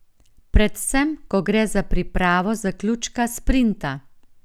Predvsem ko gre za pripravo zaključka sprinta.